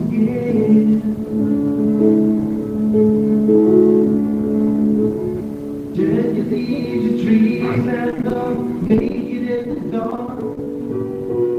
again. Gently leaves your dream and up naked in the dark.